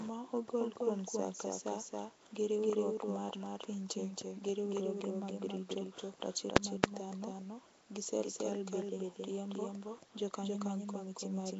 mo ogol kuom saa ka saa gi riwriuok mar pinje gi riwruoge mag rito ratiro mag dhano gi serikal bede riembo jokanyo mag komiti